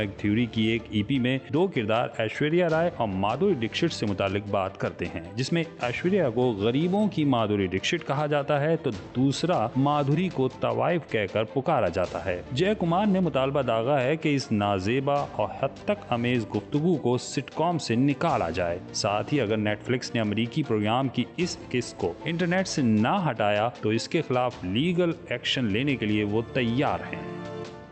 bang theory की एक EP e में दो किरदार ऐश्वर्या राय और माधुरी दीक्षित से मुतालिक बात करते हैं जिसमें ऐश्वर्या को गरीबों की माधुरी दीक्षित कहा जाता है तो दूसरा माधुरी को तवाइफ कहकर पुकारा जाता है जय कुमार ने मुतालबा दागा है की इस नाजेबा और हद तक अमेज गुफ्तगु को सिटकॉम से निकाला जाए साथ ही अगर नेटफ्लिक्स ने अमरीकी प्रोग्राम की इस किस्त को इंटरनेट से ना हटाया तो इसके खिलाफ लीगल एक्शन लेने के लिए वो तैयार हैं